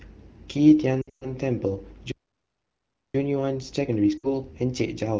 Qi Tian Tan Temple Junyuan Secondary School and Chek Jawa